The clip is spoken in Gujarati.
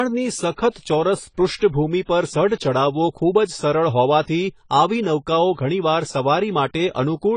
વહાણની સખત ચોરસ પૃષ્ઠભુમી પર સઢ ચઢાવવો ખૂબ જ સરળ હોવાથી, આવી નૌકાઓ ઘણી વાર સવારી માટે અનુકૂળ